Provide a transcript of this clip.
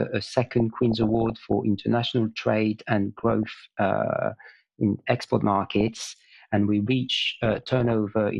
a, a, second Queen's Award for international trade and growth in export markets and we reach turnover in